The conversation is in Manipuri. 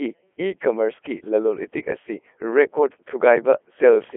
ꯏ-ꯀꯃꯔꯁꯀꯤ ꯂꯂꯣꯜ-ꯏꯇꯤꯛ ꯑꯁꯤ ꯔꯦꯀꯣꯔꯗ ꯊꯨꯒꯥꯏꯕ ꯁꯦꯜꯁꯤꯡ